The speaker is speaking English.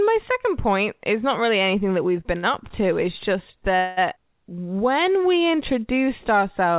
my second point is not really anything that we've been up to, it's just that when we introduced ourselves